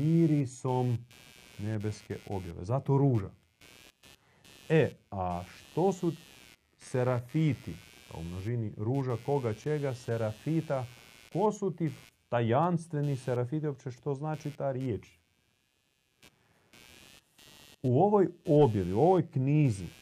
miomirisom nebeske objave. Zato ruža. E, a što su serafiti? Kao u množini ruža koga čega, serafita. Ko su ti tajanstveni serafiti? Uopće što znači ta riječ? U ovoj objavi, u ovoj knjizi,